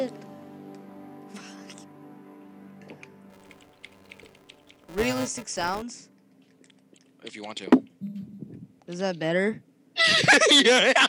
realistic sounds? If you want to. Is that better? yeah,